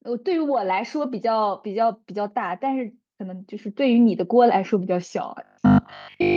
呃，对于我来说比较比较比较大，但是可能就是对于你的锅来说比较小啊，这样。因为我觉得